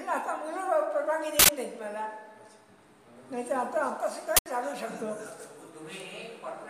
म्हटलं आता मुलं परवानगी देत नाहीत मला नाही आता आता सुद्धा चालू शकतो तुम्ही पटना